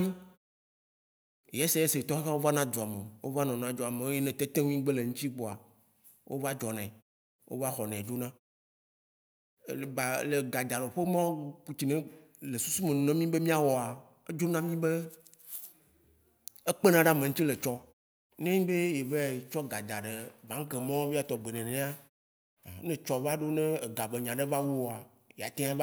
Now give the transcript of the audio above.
mi, yes yes tɔ wo tsà vana dzuame. O va nɔna dzɔ. Ame yiwo teteŋui gbe le shi kpoa o va dzɔnɛ, o va xɔnɛ dzona. Le ba le gadzaɖoƒe mawo tsi ne le susume nuŋ ne mi be mia wɔa, e dzrona mi be, e kpena ɖe ame ŋtsi le tsɔ. Ne enyi be eva yi tsɔ ga daɖe bank mawo via tɔŋgbe nenea, ne tsɔ vaɖo ne ga be ŋɖe va wu woa, a teŋ